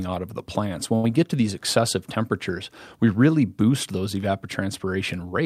out of the plants. When we get to these excessive temperatures, we really boost those evapotranspiration